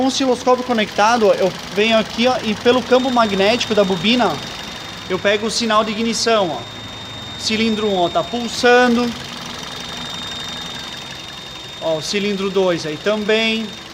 o osciloscópio conectado, eu venho aqui ó, e pelo campo magnético da bobina, eu pego o sinal de ignição. Ó cilindro 1 está pulsando. Ó, o cilindro 2 aí também.